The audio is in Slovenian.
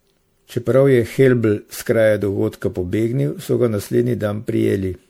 Čeprav je Helbl s kraja dogodka pobegnil, so ga naslednji dan prijeli.